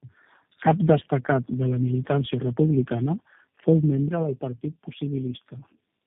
Cap destacat de la militància republicana fou membre del Partit Possibilista.